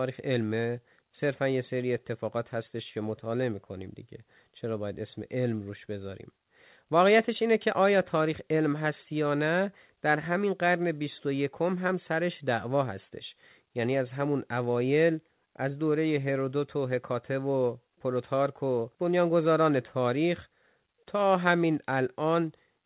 تاریخ علمه صرفا یه سری اتفاقات هستش که مطالعه میکنیم دیگه چرا باید اسم علم روش بذاریم واقعیتش اینه که آیا تاریخ علم هست یا نه در همین قرن یکم هم سرش دعوا هستش یعنی از همون اوایل از دوره هرودوت و هکاته و پروتارک و بنیانگذاران تاریخ تا همین الان